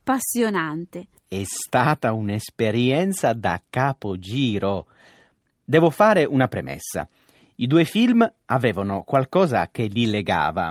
appassionante. È stata un'esperienza da capogiro. Devo fare una premessa. I due film avevano qualcosa che li legava,